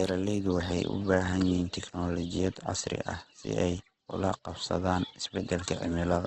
Beeraleydu waxay u baahan yihiin tignoolajiyada casriga ah si ay ula qabsadaan isbeddelka cimilada.